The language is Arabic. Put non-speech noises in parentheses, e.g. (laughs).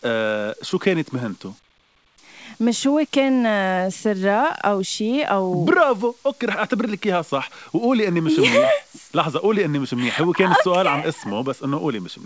آه شو كانت مهنته؟ مش هو كان آه، سراء او شيء او برافو اوكي رح اعتبر لك اياها صح وقولي اني مش منيح (laughs) لحظه قولي اني مش منيح هو كان (laughs) السؤال عن اسمه بس انه قولي مش